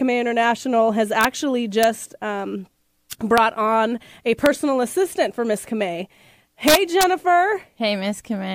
Camay International, has actually just um, brought on a personal assistant for Miss Camay. Hey, Jennifer. Hey, Miss Camay.